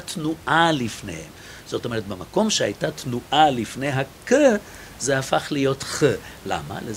תנועה לפניהם. זאת אומרת, במקום שהייתה תנועה לפני הכ, זה הפך להיות ח. למה? לזה